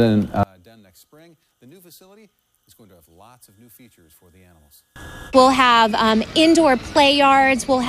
done, uh, done next spring. The new facility is going to have lots of new features for the animals. We'll have um, indoor play yards, we'll